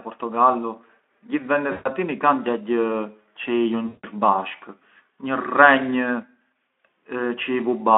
Portogalu, gjith vendet latini, kan gjagjë çë i junxhir bashkë, një rrenjë çë i vu